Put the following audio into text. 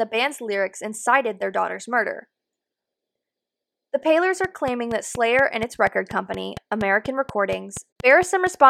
the band's lyrics incited their daughter's murder. The Pahlers are claiming that Slayer and its record company, American Recordings, bear some